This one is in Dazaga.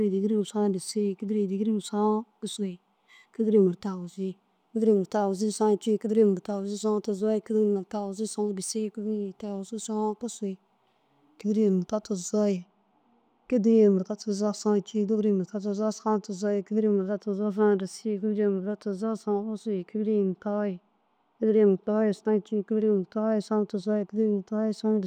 ye dîgirem saã disii kîdiri ye dîgirem saã ussu. Kîdiri ye murta aguzuu kîdiri ye murta aguzuu saã cûu kîdiri ye murta aguzuu saã disii kîdiri ye murta aguzuu saã ussu. Kîdiri ye murta tuzoo kîdiri ye murta tuzoo saã cûu kîdiri ye murta tuzoo saa tuzoo kîdiri ye murta tuzoo saã disii kîdiri murta tuzoo saã ussu. Kîdiri ye murta foo kîdiri ye murta foo ye saã cûu kîdiri ye murta foo saã tuzoo kîdiri ye murta foo saã